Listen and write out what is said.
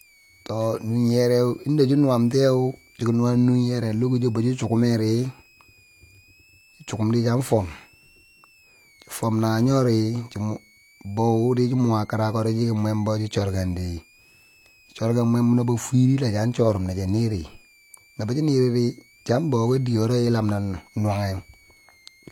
To nu yereu yin da chi nuwan ti yeu chiki nuwa nun yereu lokaci yo chi chukummeri, chukumdi chiyam fwon, fwonm na wo nyori chi mwa kirakori chiki mwembo chi chorken chi chorken mwen nobo fwiri, yil chiyan chorom nachi niri, chi ya bokidi, chiyon bo ki dike wuro yilan na nuwange,